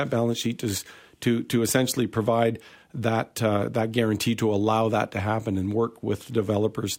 that balance sheet to to to essentially provide that uh, that guarantee to allow that to happen and work with developers